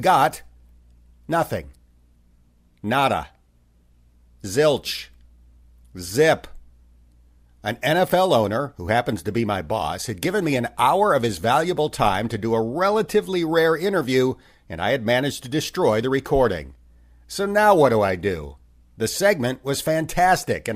got nothing. Nada. Zilch. Zip. An NFL owner, who happens to be my boss, had given me an hour of his valuable time to do a relatively rare interview and I had managed to destroy the recording. So now what do I do? The segment was fantastic, and